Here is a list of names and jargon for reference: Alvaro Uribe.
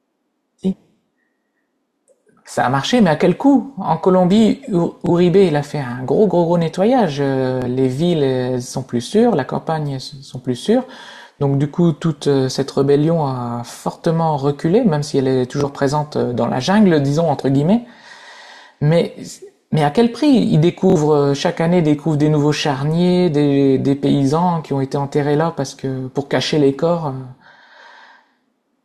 Si. Ça a marché, mais à quel coût? En Colombie, Uribe, il a fait un gros, gros, gros nettoyage. Euh, Les villes sont plus sûres, la campagne sont plus sûres. Donc du coup, toute euh, cette rébellion a fortement reculé, même si elle est toujours présente euh, dans la jungle, disons, entre guillemets. Mais, mais à quel prix? Ils découvrent, euh, chaque année, découvrent des nouveaux charniers, des, des paysans qui ont été enterrés là parce que, pour cacher les corps, euh,